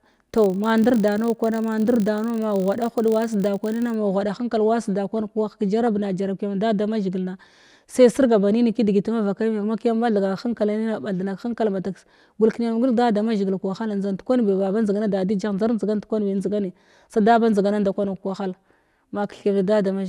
ma ndirda nau kwana mandir sa nau ma ghuda huɗ wa seda kwanina ma ghuada henkal wa seda kwanima kwah kəjarab na jarab kiyamu sa da mazhigil na sai sirga ba nim kədegit mavakai bimo mak yambatha gan kəhenkala miyamima ɓath na kəhenkal mbatak gulkiyam na gulg da da mazhigil kəwahala njda ndkwanbi baba njdigana da dijah njdar njdiga ndkwanbi njdigani sada ba njdigana nda kwanen kəwahal ma keth kiyamna da da